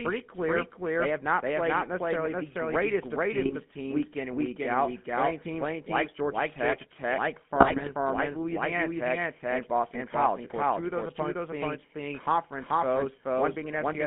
it's pretty clear they have not played necessarily the greatest of teams week in and week out, playing teams like Georgia Tech, like Furman, like Louisiana Tech, and Boston College. Of course, two of those opponents being conference foes, one being an FCS